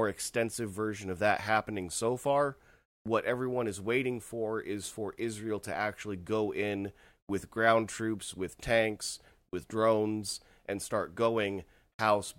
extensive version of that happening so far. What everyone is waiting for is for Israel to actually go in with ground troops, with tanks, with drones, and start going house